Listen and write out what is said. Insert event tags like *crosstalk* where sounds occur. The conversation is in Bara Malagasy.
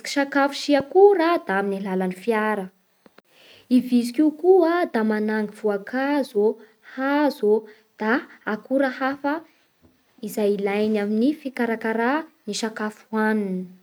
sakafo sy akora da amin'ny alalan'ny fiara. I vitsiky io koa da manano voankazo, hazo da akora hafa *hesitation* izay ilainy amin'ny fikarakarà ny sakafo ho haniny.